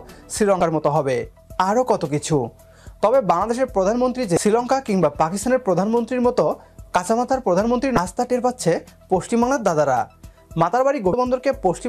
শ্রীলঙ্কার মতো হবে আরও কত কিছু তবে বাংলাদেশের প্রধানমন্ত্রী শ্রীলঙ্কা কিংবা পাকিস্তানের প্রধানমন্ত্রীর মতো কাঁচামাতার প্রধানমন্ত্রী আস্থা টের পাচ্ছে পশ্চিমবাংলার দাদারা মাতারবাড়ি সমুদ্রবন্দরকে পশ্চিমবাংলা